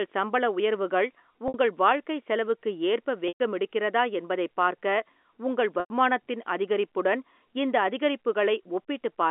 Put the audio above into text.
சம்பள உயர்வுகள் உங்கள் வாழ்க்கைச் செலவுக்கு ஏற்ப வேகமெடுக்கிறதா என்பதைப் பார்க்க உங்கள் வருமானத்தின் அதிகரிப்புடன் இந்த அதிகரிப்புகளை ஒப்பிட்டுப்